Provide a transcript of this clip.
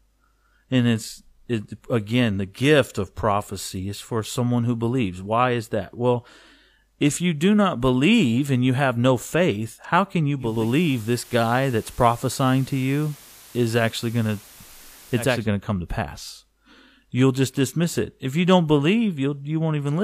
And it's it, again, the gift of prophecy is for someone who believes. Why is that? Well, if you do not believe and you have no faith, how can you believe this guy that's prophesying to you is actually going to it's actually going to come to pass? You'll just dismiss it. If you don't believe, you'll you won't even